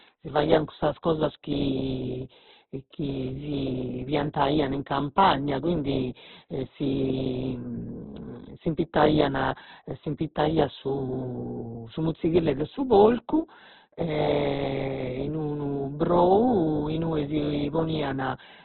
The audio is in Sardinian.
si faghian cussas cosas chi chi si piantaian in campagna, quindi si s'impitaian, s'impitaiat su muzzighile de su porcu e in unu brou inue si ponian